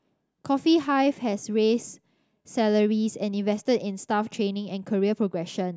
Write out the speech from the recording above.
Coffee Hive has raised salaries and invested in staff training and career progression